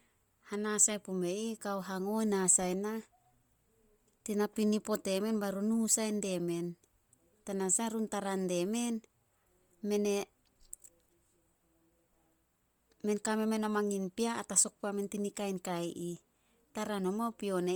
Hana sai pume ih, kao hango na sai nah ti napinipo temen bai run nu sai die men. Tanasah run tara die men men kame men mangin pea a tasok puamen tani kai ih. Tara nomo pion e